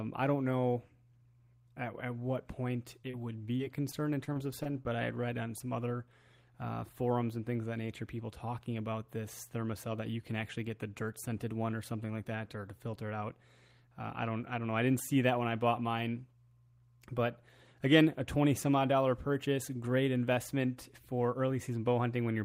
I don't know at, at, what point it would be a concern in terms of scent, but I had read on some other uh, forums and things of that nature, people talking about this Thermacell that you can actually get the dirt scented one or something like that, or to filter it out. Uh, I don't, I don't know. I didn't see that when I bought mine, but again, a twenty some odd dollar purchase, great investment for early season bow hunting when you're